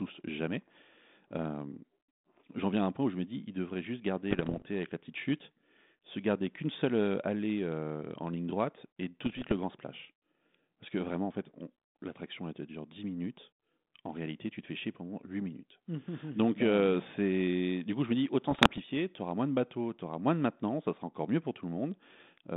tous jamais. J'en viens à un point où je me dis, il devrait juste garder la montée avec la petite chute se garder qu'une seule euh, allée euh, en ligne droite et tout de suite le grand splash. Parce que vraiment, en fait, on... l'attraction, elle te dure 10 minutes. En réalité, tu te fais chier pendant 8 minutes. Donc, bah euh, c'est. Du coup, je me dis, autant simplifier, tu auras moins de bateaux, tu auras moins de maintenance, ça sera encore mieux pour tout le monde.